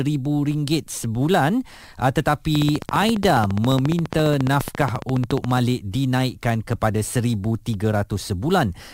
rm ringgit sebulan uh, tetapi Aida meminta nafkah untuk Malik dinaikkan kepada RM1,300 sebulan.